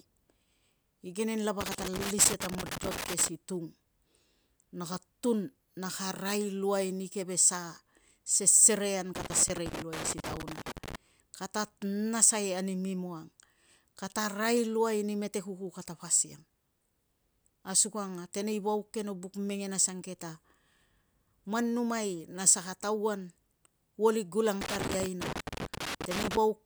igenen lava kata alis ia ta modot ke, si tung na ka tun na ka arai luai ni keve sesereian kata serei luai si taun ang. Kata nasai ni mimo ang, kata arai luai ni mete kuku kata pasiang. Asukang tenei vauk ke no buk mengen asangeke ta man numai na saka tauan kuo uli gulang ta ri aina, tenei vauk